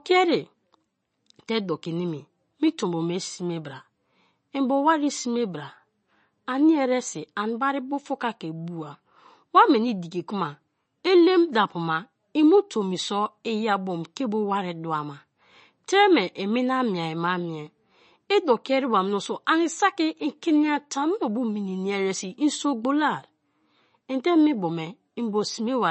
ere te doki nimi me tombo me sme bra, mbo wari sme bra, ani eresi ani bara ufuka ke bua; wa mini dike kma elem dapu ma i mu tomi so iya bo ke bo wari dua ma, tre me i mina meia ma mie i doki erema mioso ani saki i kini-nyan tamuno bu mini ya eresi i so gbola ende mi bo me mbo sme bari